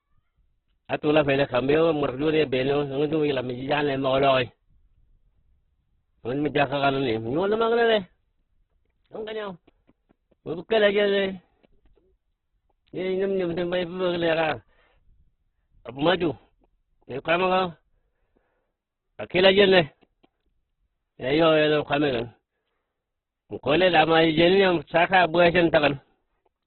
a tula felli kambi nəbɔ mur juni a benənyo nəngɔ ju gə yilami jəjalen nai a mugɔ lɔngi nəngɔ mə ja kəga nəni mə ynuwa ləma gəno lei ne kənkeniyo ju bə kala jenna yaji nyim nyimtəm jə bubɔ benei ka a bumma su, be kwaama ga ya kilajenne yaji youle lɔ kwamigən mə kole da maaji jenɔniyo mə sa ka bwesən təgən